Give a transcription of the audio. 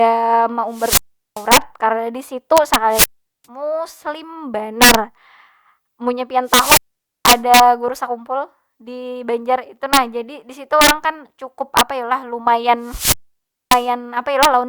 Kada maumbar- aurat, karena di situ sakali muslim banar. Munnya pian ada guru sakumpul di banjar itu nah. Jadi di situ urang kan cukup apa yu lah? Lumayan- lumayan apa yu lah? Lawan